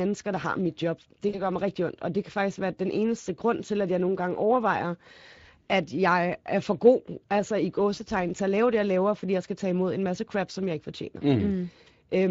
mennesker, der har mit job. Det mig rigtig ondt, og det kan faktisk være den eneste grund til, at jeg nogle gange overvejer, at jeg er for god, altså i gåsetegn, til at lave det, jeg laver, fordi jeg skal tage imod en masse crap, som jeg ikke fortjener. Mm. Mm.